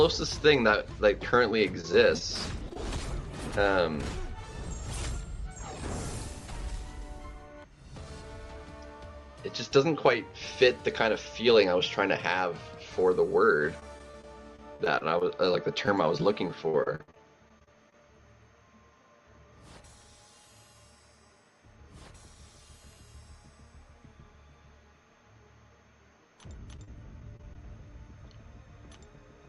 closest thing that like currently exists. Um, it just doesn't quite fit the kind of feeling I was trying to have for the word that I was uh, like the term I was looking for.